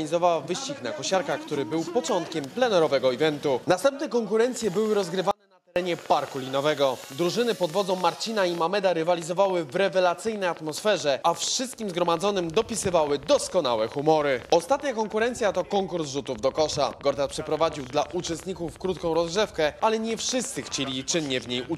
zorganizowała wyścig na kosiarka który był początkiem plenerowego eventu. Następne konkurencje były rozgrywane terenie parku linowego. Drużyny pod wodzą Marcina i Mameda rywalizowały w rewelacyjnej atmosferze, a wszystkim zgromadzonym dopisywały doskonałe humory. Ostatnia konkurencja to konkurs rzutów do kosza. Gorda przeprowadził dla uczestników krótką rozgrzewkę, ale nie wszyscy chcieli czynnie w niej